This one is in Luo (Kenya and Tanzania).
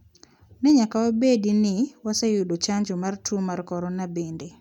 Ne nyaka wabedi ni waseyudo chanjo mar tuo mar korona bende.